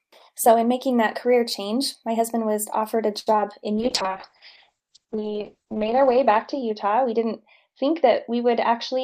So, in making that career change, my husband was offered a job in Utah. We made our way back to Utah. We didn't think that we would actually